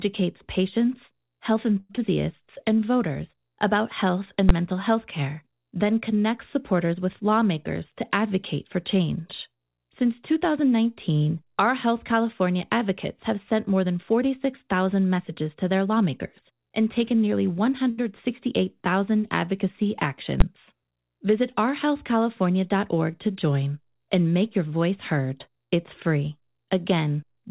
educates patients, health enthusiasts, and voters about health and mental health care, then connects supporters with lawmakers to advocate for change. Since 2019, Our Health California advocates have sent more than 46,000 messages to their lawmakers and taken nearly 168,000 advocacy actions. Visit ourhealthcalifornia.org to join and make your voice heard. It's free. Again,